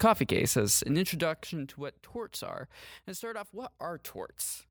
coffee case, as an introduction to what torts are. And start off, what are torts?